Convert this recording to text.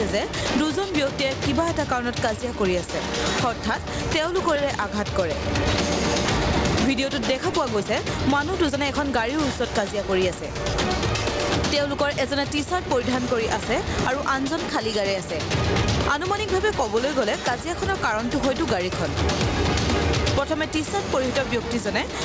যে দুজন ব্যক্তিয়ে কিবা এটা কাৰণত কাজিয়া কৰি আছে অৰ্থাৎ তেওঁলোকৰ জোৰেৰে আঘাত কৰে ভিডিঅ'টোত দেখা পোৱা গৈছে মানুহ দুজনে এখন গাড়ীৰ ওচৰত কাজিয়া কৰি আছে তেওঁলোকৰ এজনে টি চাৰ্ট পৰিধান কৰি আছে আৰু আনজন খালী গাড়ী আছে আনুমানিকভাৱে ক'বলৈ গ'লে কাজিয়াখনৰ কাৰণটো হয়তো গাড়ীখন প্ৰথমে টি চাৰ্ট পৰিহিত ব্যক্তিজনে